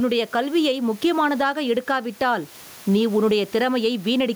உன்னுடைய கல்வியை முக்கியமானதாக எடுக்காவிட்டால் நீ உன்னுடைய திறமையை